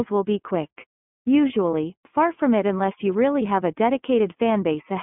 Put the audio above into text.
will be quick. Usually, far from it unless you really have a dedicated fanbase